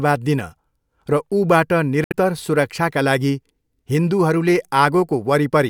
दिन र ऊबाट निरन्तर सुरक्षाका लागि हिन्दूहरूले आगोको वरिपरि